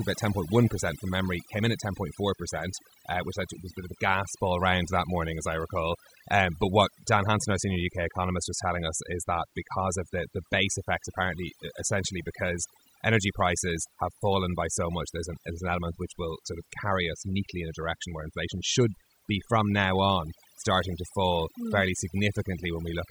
be about ten point one percent from memory. Came in at ten point four percent, uh, which to, was a bit of a gasp all round that morning, as I recall. Um, but what Dan Hanson, our senior UK economist, was telling telling us is that because of the, the base effects, apparently, essentially because energy prices have fallen by so much, there's an, there's an element which will sort of carry us neatly in a direction where inflation should be from now on starting to fall mm. fairly significantly when we look